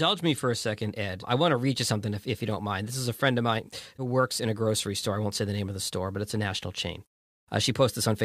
indulge me for a second, Ed, I want to read you something if, if you don't mind. This is a friend of mine who works in a grocery store. I won't say the name of the store, but it's a national chain. Uh, she posted this on